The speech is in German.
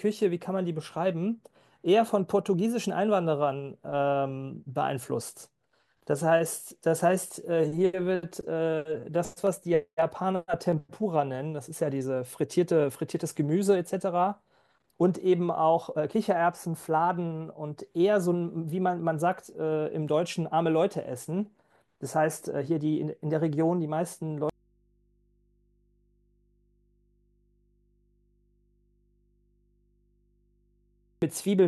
Küche, wie kann man die beschreiben, eher von portugiesischen Einwanderern ähm, beeinflusst. Das heißt, das heißt, äh, hier wird äh, das, was die Japaner Tempura nennen, das ist ja diese frittierte, frittiertes Gemüse etc. Und eben auch äh, Kichererbsen, Fladen und eher so ein, wie man, man sagt, äh, im Deutschen arme Leute essen. Das heißt, äh, hier die in, in der Region, die meisten Leute mit Zwiebeln